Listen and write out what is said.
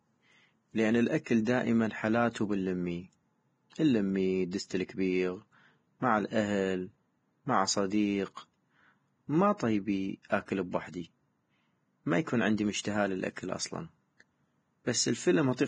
- لان الاكل دائما حلاتو باللمي، اللميي ، الدست الكبيغ ، مع الاهل ، مع صديق ، ما طيبي اكل ابحدي ، مايكون عندي مشتهاه للاكل اصلا، بس الفلم اطيق